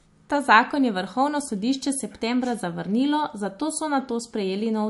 Ta zakon je vrhovno sodišče septembra zavrnilo, zato so nato sprejeli nov